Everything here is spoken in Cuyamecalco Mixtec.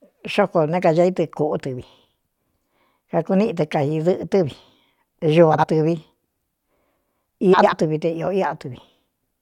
Xókó né kaīa í tɨ kūꞌú tɨvi kakuníꞌi te kaxi dɨꞌɨ tɨ́ vi ñuvā tɨvi iꞌá tɨvi te iō iꞌa tɨvi.